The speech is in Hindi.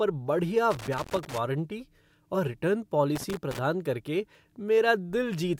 पर बढ़िया व्यापक वारंटी और रिटर्न पॉलिसी प्रदान कर के मेरा दिल जीत